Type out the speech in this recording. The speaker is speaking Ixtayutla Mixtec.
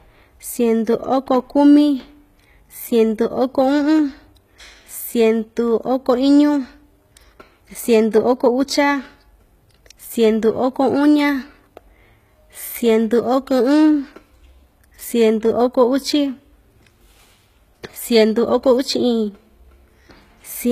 siendu oko kumi, siendu oko u'un, siendu oko iñu, siendu oko ucha, siendu oko uña, siendu oko ɨɨn, siendu oko uchi, siendu oko uchi iin,